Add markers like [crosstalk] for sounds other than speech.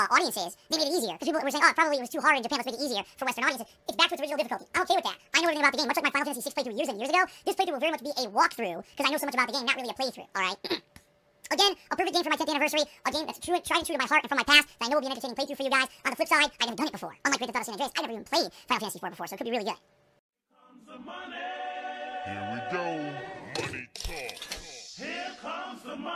uh, audiences, they made it easier. Because people were saying, oh, probably it was too hard in Japan, let's make it easier for Western audiences. It's back to its original difficulty. I'm okay with that. I know everything about the game. Much like my Final Fantasy VI playthrough years and years ago, this playthrough will very much be a walkthrough, because I know so much about the game, not really a playthrough, alright? [clears throat] Again, a perfect game for my 10th anniversary, a game that's true, tried and true to my heart and from my past that I know will be an entertaining playthrough for you guys. On the flip side, I've never done it before. Unlike Grand Theft Auto San Andreas, I've never even played Final Fantasy IV before, so it could be really good. Here we go. Money talk. Here comes the